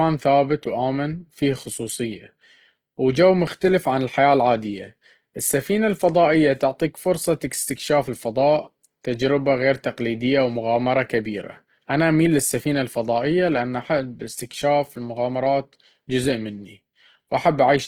ثابت وآمن فيه خصوصية وجو مختلف عن الحياة العادية. السفينة الفضائية تعطيك فرصة استكشاف الفضاء، تجربة غير تقليدية ومغامرة كبيرة. أنا أميل للسفينة الفضائية، لأن حب الاستكشاف والمغامرة جزء مني، وأحب أعيش